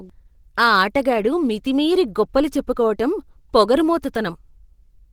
ఆ ఆటగాడు మితిమీరి గొప్పలు చెప్పుకోవటం పోగరుమోతుతనం.